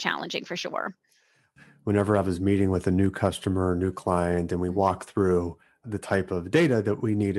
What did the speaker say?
challenging for sure whenever i was meeting with a new customer or new client and we mm-hmm. walk through the type of data that we needed